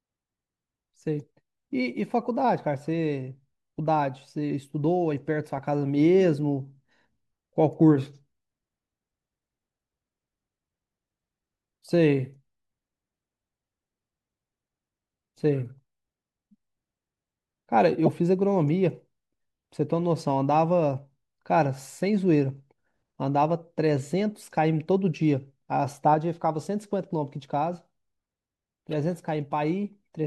Sei. E, e faculdade, cara? Você. Faculdade, você estudou aí perto da sua casa mesmo? Qual curso? Sei, sei. Cara, eu fiz agronomia. Pra você ter uma noção, andava, cara, sem zoeira. Andava trezentos km todo dia. A cidade ficava 150 km aqui de casa, trezentos km para ir,